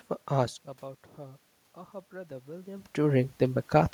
were asked about her of her brother William during the McCarthy